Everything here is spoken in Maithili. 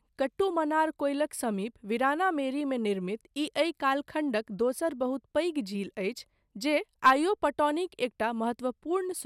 कट्टुमन्नारकोइलक समीप वीरानामेरीमे निर्मित ई एहि कालखण्डक दोसर बहुत पैघ झील अछि जे आइयो पटौनीक एकटा महत्वपूर्ण